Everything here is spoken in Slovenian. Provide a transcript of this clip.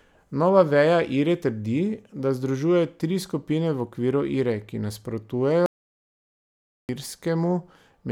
Nova veja Ire trdi, da združuje tri skupine v okviru Ire, ki nasprotujejo severnoirskemu